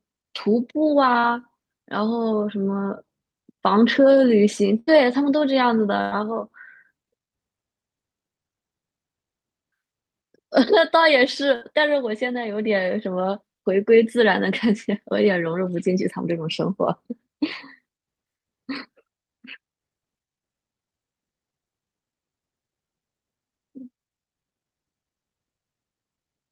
徒步啊，然后什么房车旅行，对他们都这样子的，然后。那倒也是，但是我现在有点什么回归自然的感觉，我有点融入不进去他们这种生活。